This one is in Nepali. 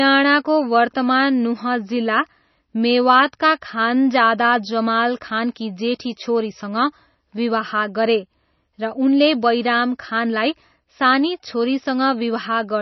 हरियाणाको वर्तमान नुह जिल्ला मेवातका खानजादा जमाल खानकी जेठी छोरीसँग विवाह गरे र उनले बैराम खानलाई सानी छोरीसँग विवाह